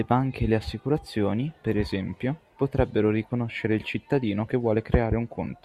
banche e le assicurazioni, per esempio, potrebbero riconoscere il cittadino che vuole creare un conto